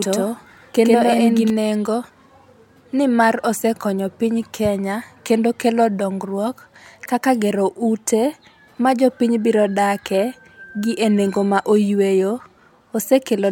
Ruto, kendo en gi nengo ni mar osekonyo piny Kenya kendo kelo dongruok kaka gero ute ma jopiny biro dake gi e nengo ma oyueyo. Osekelo